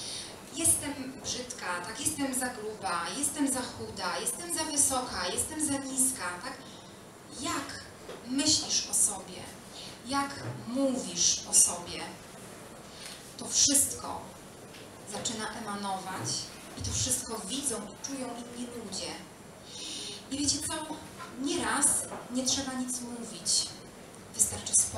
jestem brzydka, tak, jestem za gruba, jestem za chuda, jestem za wysoka, jestem za niska, tak? Jak myślisz o sobie? Jak mówisz o sobie? To wszystko zaczyna emanować i to wszystko widzą i czują inni ludzie. I wiecie co? Nieraz nie trzeba nic mówić wystarczy